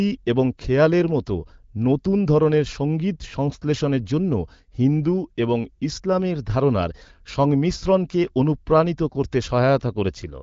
এবং খেয়ালের মতো নতুন ধরনের সংগীত সংশ্লেষণের জন্য হিন্দু এবং ইসলামের ধারণার সংমিশ্রণকে অনুপ্রাণিত করতে সহায়তা করেছিল।